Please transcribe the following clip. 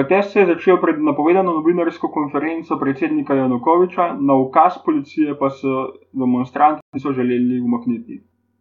Protest se je začel pred napovedano novinarsko konferenco predsednika Janukoviča, na ukaz policije pa se demonstranti niso želeli umakniti.